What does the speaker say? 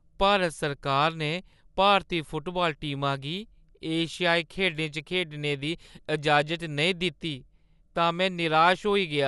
भारत सरकार ने भारती फुटबाल टीमा गी एशियाई खेढें च खेढने दी इजाज़त नेईं दित्ती तां में निराश होई गेआ